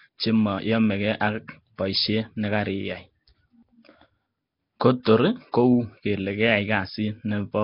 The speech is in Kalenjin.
chemoyome gee ak boishet nekariyai, ko tori kou kele keyai kasit nebo